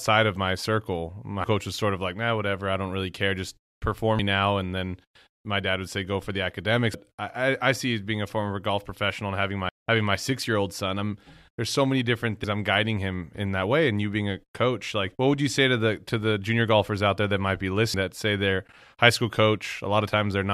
outside of my circle. My coach was sort of like, nah, whatever. I don't really care. Just perform me now, and then my dad would say go for the academics, but I, I see as being a former golf professional and having my having my six year old son, I'm there's so many different things I'm guiding him in that way. And you being a coach, like what would you say to the to the junior golfers out there that might be listening that say they're high school coach, a lot of times they're